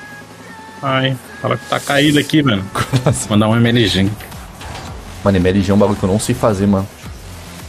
Ai, que tá caído aqui, mano. Mandar um MLG. Mano, MLG é um bagulho que eu não sei fazer, mano.